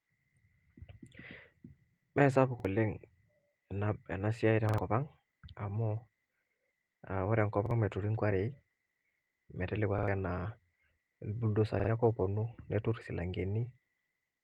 Mesapuk oleng ena, ena siai tenkop ang amu uh ore enkop ang meturi inkuarei meteleku ake naa ilbuldosani ake oponu neturr isilankeni